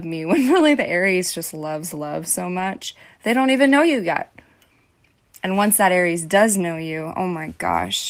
me." When really the Aries just loves love so much. They don't even know you yet. And once that Aries does know you, oh my gosh,